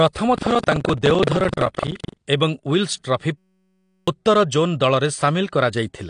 ପ୍ରଥମ ଥର ତାଙ୍କୁ ଦେଓଧର ଟ୍ରଫି ଏବଂ ୱିଲ୍ସ ଟ୍ରଫି ଉତ୍ତର ଜୋନ୍ ଦଳରେ ସାମିଲ କରାଯାଇଥିଲା